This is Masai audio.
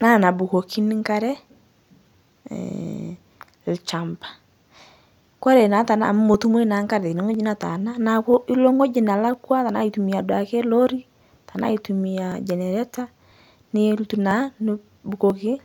naa nabukokinii nkaree lchampaa, Kore naa anaa motumoi naa nkaree teinie nataana naaku ilo ng'hoji nalakwa tanaa aitumia duake lorry tanaa aitumia generator nilotuu naa nubukokii